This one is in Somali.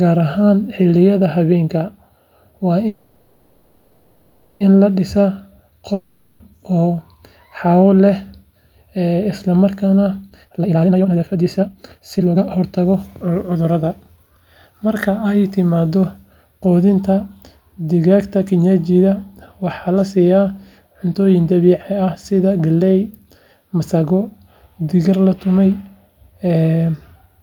gaar ahaan xilliyada habeenkii. Waa in la dhisaa qol oo hawo leh isla markaana la ilaaliyo nadaafadda si looga hortago cudurrada. Marka ay timaaddo quudinta, digaagga kienyeji waxaa la siiyaa cuntooyin dabiici ah sida galley, masago, digir la tumay,